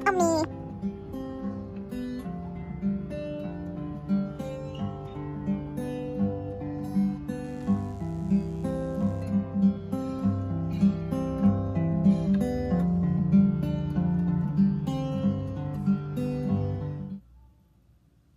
omni.